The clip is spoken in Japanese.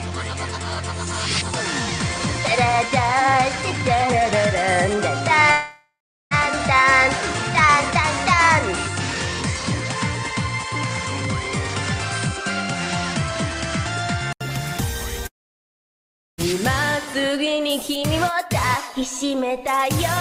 今すぐに君を抱きしめたいよ